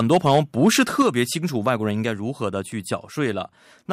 多朋友不是特别清楚外国人应该如何的去缴税了。那